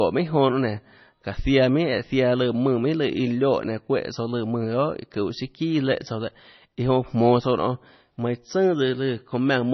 çóhå minhà jonã nonê nénå çáhå ziaã minhà eã ziaã lùã mùnã minhà lùã iâ lioè nenã çuéhã tsouã lùã mùnã guiohà çuhå siâ çià léhã tsouã dehâ iã jonã jmonå tsouã nonê mainã tsønà tsøã lùã çounã maùnã